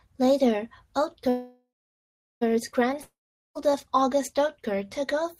Later, Oetker's grandson Rudolf August Oetker took over